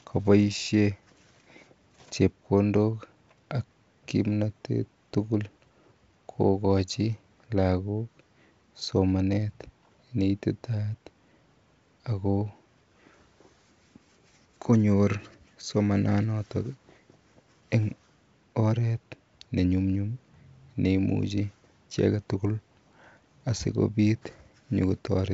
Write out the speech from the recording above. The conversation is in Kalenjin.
oboishen chepkondok ak kipnotet tukul kokochi lokok somanet neititaat ak ko konyor somananotok eng oreet ne nyumnyum ne imuchi chii aketukul asikobit nyokotoret